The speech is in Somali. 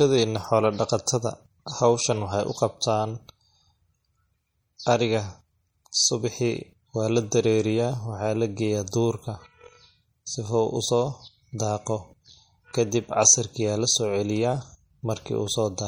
Bulshadena xola daqatadha howshan waxay u qabtan, ariga subixi wala dareriyaah maxaa lageyah durka, sifo uu usodaqo kadib casirki aa lasoceliyaah marki uu so